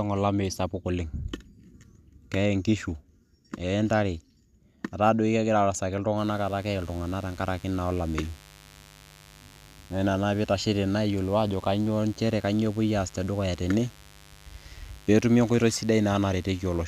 olameyu sapuk oleng. keye nkishu, neye ntare, etaa doi kegira arasaki iltunganak etaa keye iltung'anak. tenkaraki naa olameyu. naa ina pee eitashei naa tene aayiiolu aajo, kanyioo nchere epuoi naa aas tene, pee etumi enkoitoi sidai naa naretieki olosho.